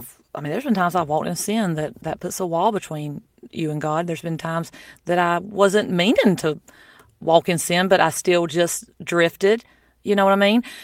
I've, I mean, there's been times I've walked in sin that, that puts a wall between you and God. There's been times that I wasn't meaning to walk in sin, but I still just drifted. You know what I mean?